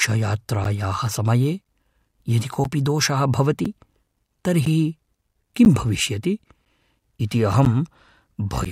अन्तरिक्षयात्रायाः समये यदि कोऽपि दोषः भवति तर्हि किं भविष्यति इति अहं भयम्